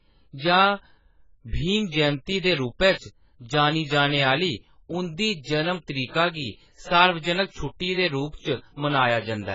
जां भीम जयंती दे रूपै च जानी जाने आह्‌‌‌ली उंʼदी जनम तरीका गी सार्वजनक छुट्टी दे रूप च मनाया जंदा